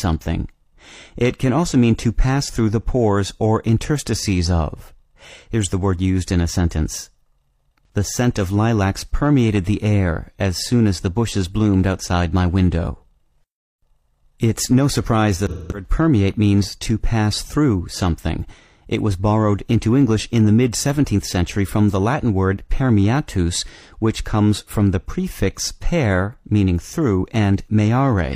something. It can also mean to pass through the pores or interstices of. Here's the word used in a sentence. The scent of lilacs permeated the air as soon as the bushes bloomed outside my window. It's no surprise that the word permeate means to pass through something. It was borrowed into English in the mid 17th century from the Latin word permeatus, which comes from the prefix per, meaning through, and meare,